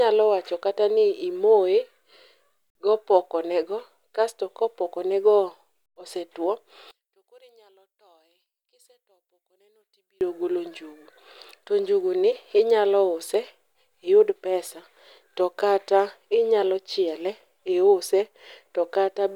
inyalo wacho kata ni imoye gopoko nego kasto ka opoko nego osetuwo, tokoro inyalo toye, kiseto opoko neno tibiro golo njugu, to njuguni inyalo use iyud pesa to kata inyalo chiele, iuse, to kata